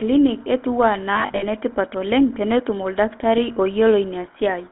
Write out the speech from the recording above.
clinic entuaa naa enitipat oleng tenitum oldakitari oyiolo ina siai